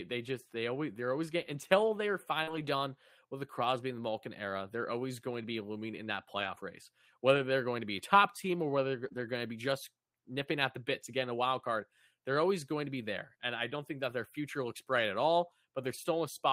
they just they always they're always getting until they're finally done with the Crosby and the Malkin era. They're always going to be looming in that playoff race, whether they're going to be a top team or whether they're going to be just nipping at the bit to get in a wild card. They're always going to be there, and I don't think that their future looks bright at all. But they're still in a spot